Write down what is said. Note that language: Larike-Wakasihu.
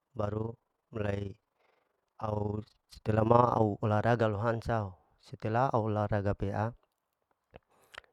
baru mulai au setelah ma au olahraga lohansa o, setelah olahraga pea